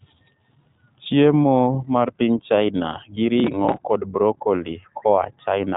Chiemo mar piny China gi ring'o kod broccoli koa China